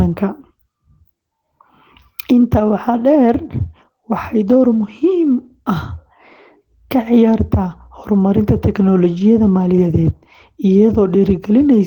qaranka. Intaa waxaa dheer, waxay door muhiim ah ka ciyaartaa horumarinta teknoolojiyadda maaliyadeed fintech, iyadoo dhiirrigelisa